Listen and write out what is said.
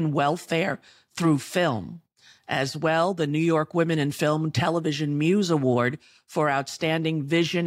welfare through film. As well, the New York Women in Film Television Muse Award for outstanding vision